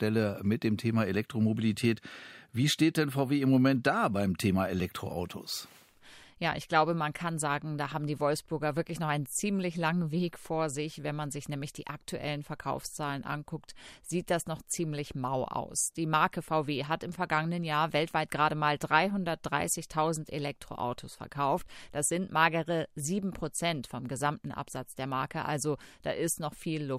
Stelle mit dem Thema Elektromobilität. Wie steht denn VW im Moment da beim Thema Elektroautos? Ja, ich glaube, man kann sagen, da haben die Wolfsburger wirklich noch einen ziemlich langen Weg vor sich. Wenn man sich nämlich die aktuellen Verkaufszahlen anguckt, sieht das noch ziemlich mau aus. Die Marke VW hat im vergangenen Jahr weltweit gerade mal 330.000 Elektroautos verkauft. Das sind magere 7 Prozent vom gesamten Absatz der Marke. Also da ist noch viel Luft